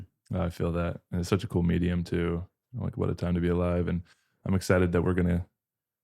I feel that. And it's such a cool medium too. Like what a time to be alive. And I'm excited that we're gonna